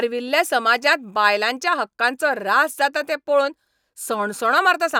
आर्विल्ल्या समाजांत बायलांच्या हक्कांचो रास जाता तें पळोवन सणसणो मारता